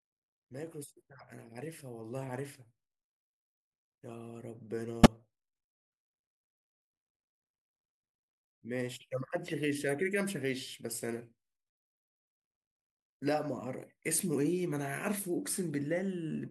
مايكروسوفت انا عارفها والله عارفها يا ربنا ماشي طب ما حدش يغش انا كده كده مش هغش بس انا لا ما اعرف اسمه ايه ما انا عارفه اقسم بالله اللي